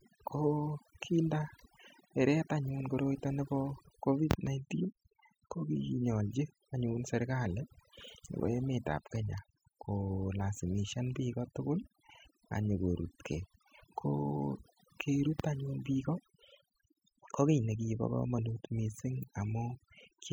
ko kinda eret anyun koroito nepo COVID-19 ko kinyolchi anyun serikali nepo emet ap Kenya ko lasimishan piko tukuul akinyokorutkei ko kerut anyun piko ko kiy nekipo komonut mising amun